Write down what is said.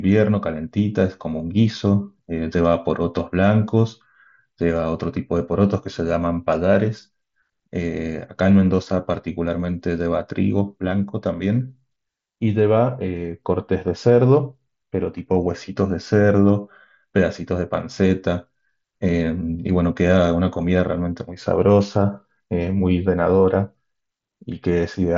invierno, calentita, es como un guiso, eh, lleva porotos blancos, lleva otro tipo de porotos que se llaman pallares. Eh, acá en Mendoza particularmente lleva trigo blanco también y lleva eh, cortes de cerdo, pero tipo huesitos de cerdo, pedacitos de panceta, eh, y bueno, queda una comida realmente muy sabrosa, eh, muy llenadora y que es ideal